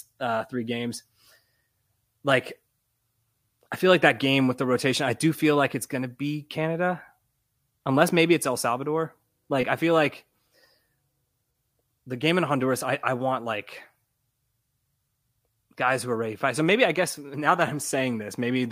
uh, three games like i feel like that game with the rotation i do feel like it's going to be canada unless maybe it's el salvador like i feel like the game in honduras i, I want like guys who are ready to fight so maybe i guess now that i'm saying this maybe